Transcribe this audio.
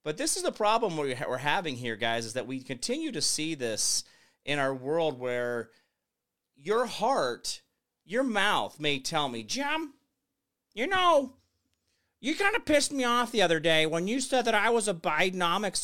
but this is the problem we're, having here, guys, is that we continue to see this in our world where your heart, your mouth may tell me, Jim, you know, you kind of pissed me off the other day when you said that I was a Bidenomics